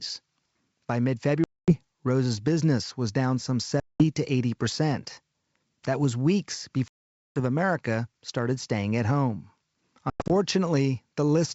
By mid February, Rose's business was down some 70 to 80 percent. That was weeks before of America started staying at home. Unfortunately, the list